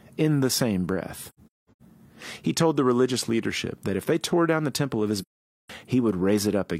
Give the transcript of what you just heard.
in the same breath. He told the religious leadership that if they tore down the temple of his he would raise it up